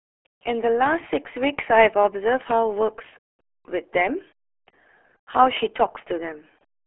in the last six weeks I have observed how works with them how she talks to them